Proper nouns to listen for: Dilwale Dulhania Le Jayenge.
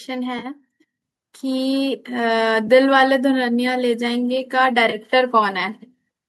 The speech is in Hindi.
है कि अ, दिल वाले दुल्हनिया ले जाएंगे का डायरेक्टर कौन है